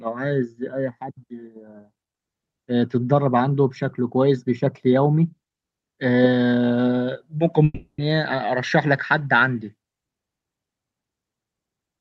لو عايز أي حد آه، تتدرب عنده بشكل كويس بشكل يومي آه، ممكن ايه ارشح لك حد عندي